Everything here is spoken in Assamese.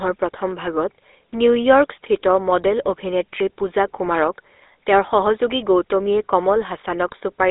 প্ৰথমভাগত নিউ ইয়ৰ্ক স্থিত মডেল অভিনেত্ৰী পূজা কুমাৰক তেওঁৰ সহযোগী গৌতমীয়ে কমল হাসানক চুপাৰিচ